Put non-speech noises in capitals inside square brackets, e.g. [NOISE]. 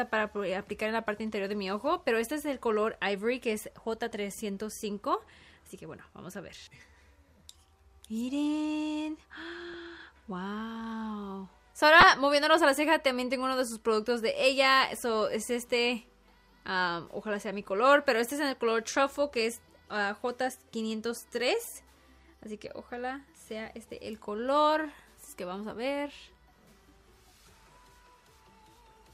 para aplicar en la parte interior de mi ojo, pero este es el color Ivory, que es J305, así que bueno, vamos a ver. Miren, wow. [GASPS] ahora moviéndonos a la ceja, también tengo uno de sus productos de ella, eso es este, ah, ojalá sea mi color, pero este es en el color Truffle, que es ah, J503, así que ojalá sea este el color. Así es que vamos a ver.